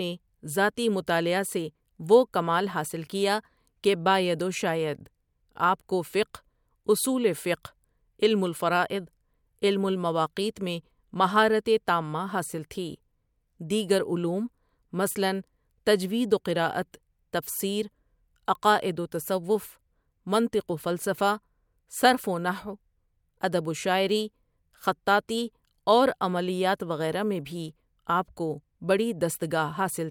نے ذاتی مطالعہ سے وہ کمال حاصل کیا کہ باید و شاید آپ کو فقہ اصول فقہ، علم الفرائض، علم المواقیت میں مہارت تامہ حاصل تھی دیگر علوم مثلاً تجوید و قرات، تفسیر، عقائد و تصوف، منطق و فلسفہ، صرف و نحو، ادب و شاعری، خطاطی اور عملیات وغیرہ میں بھی آپ کو بڑی دستگاہ حاصل